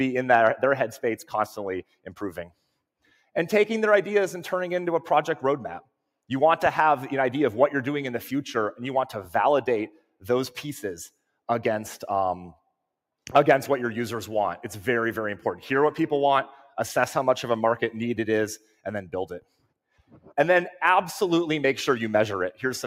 be in that, their headspace constantly improving. And taking their ideas and turning into a project roadmap. You want to have an idea of what you're doing in the future, and you want to validate those pieces against um, against what your users want. It's very, very important. Hear what people want, assess how much of a market need it is, and then build it. And then absolutely make sure you measure it. Here's some